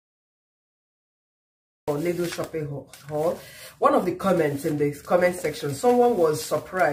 uploaded haul little shopping haul one of the comments in the comment section someone was surprised